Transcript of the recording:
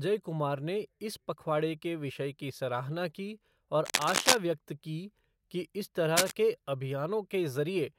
अजय कुमार ने इस पखवाड़े के विषय की सराहना की और आशा व्यक्त की कि इस तरह के अभियानों के जरिए